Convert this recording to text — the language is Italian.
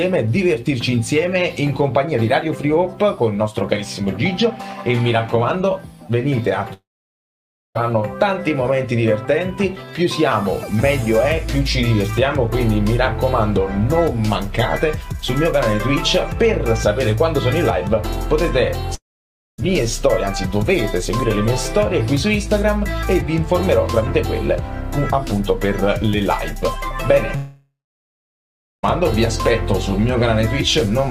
insieme, divertirci insieme in compagnia di Radio Free Hope con il nostro carissimo Gigio e mi raccomando venite a saranno tanti momenti divertenti, più siamo meglio è, più ci divertiamo, quindi mi raccomando non mancate sul mio canale Twitch per sapere quando sono in live potete mie storie, anzi dovete seguire le mie storie qui su Instagram e vi informerò tramite quelle appunto per le live. Bene, raccomando, vi aspetto sul mio canale Twitch, non